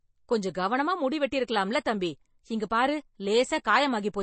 கொஞ்சம் கவனமா முடி வெட்டிருக்கலாம்ல தம்பி, இங்க பாரு லேசா காயமாகி